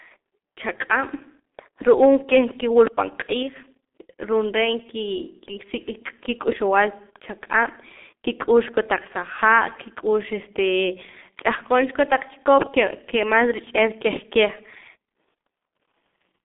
chaq'ab' ru'uum keh ki'wura pan q'iij ru'uum re' ki kisik' kik'uxb'aal chaq'ab' kik'ux kotaq sa'jaa' kik'ux este ch'ahqon cha kotaq chikop ke ke mas rich'eet keh keh